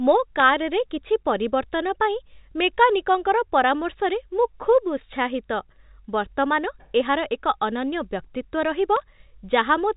ମୋ କାର୍‌ରେ କିଛି ପରିବର୍ତ୍ତନ ପାଇଁ ମେକାନିକ୍‌ଙ୍କର ପରାମର୍ଶରେ ମୁଁ ଖୁବ୍ ଉତ୍ସାହିତ। ବର୍ତ୍ତମାନ ଏହାର ଏକ ଅନନ୍ୟ ବ୍ୟକ୍ତିତ୍ୱ ରହିବ, ଯାହା ମୋତେ